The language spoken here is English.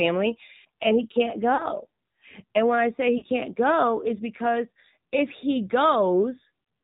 family, and he can't go. And when I say he can't go is because if he goes,